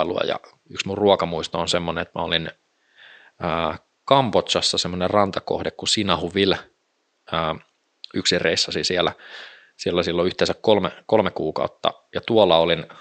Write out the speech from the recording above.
Ja yksi mun ruokamuisto on semmoinen, että mä olin ää, äh, Kambodsassa semmoinen rantakohde kuin Sinahuville ää, äh, reissasi siellä. Siellä silloin yhteensä kolme, kolme kuukautta ja tuolla olin